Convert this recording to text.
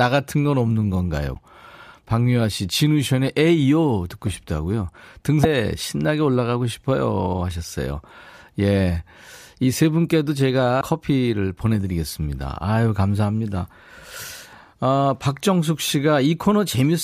나 같은 건 없는 건가요? 박미화 씨, 진우션의 에이요 듣고 싶다고요. 등산 중인데 신나게 올라가고 싶어요 하셨어요. 예. 이 세 분께도 제가 커피를 보내드리겠습니다. 아유, 감사합니다. 아, 박정숙 씨가 이 코너